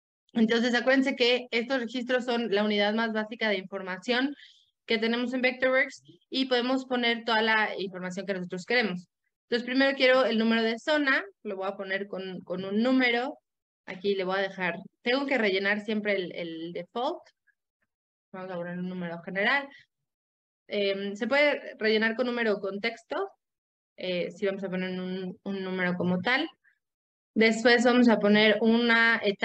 Entonces acuérdense que estos registros son la unidad más básica de información que tenemos en Vectorworks y podemos poner toda la información que nosotros queremos. Entonces, primero quiero el número de zona, lo voy a poner con, un número. Aquí le voy a dejar, tengo que rellenar siempre el, default. Vamos a poner un número general. Em, se puede rellenar con número o con texto, eh, si vamos a poner un, un número como tal. Después vamos a poner una